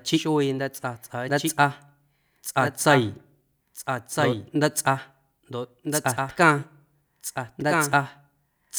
xuee ndaatsꞌa tsꞌaachi, ndaatsꞌa tsꞌatseii ndoꞌ ndaatsꞌa tsꞌatcaaⁿ,